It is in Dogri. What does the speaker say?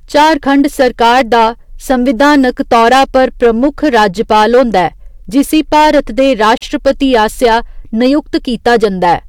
झारखंड सरकार दा संविधानक तौरा पर प्रमुख राज्यपाल होंदा ऐ, जिसी भारत दे राश्ट्रपति आसेआ नयुक्त कीता जंदा ऐ।